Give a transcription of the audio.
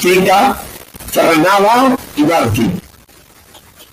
Bystrica, Trnava y Martin.